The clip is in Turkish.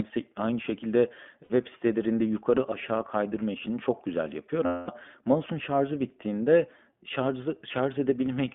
aynı şekilde web sitelerinde yukarı aşağı kaydırma işini çok güzel yapıyor mouse'un şarjı bittiğinde şarj, şarj edebilmek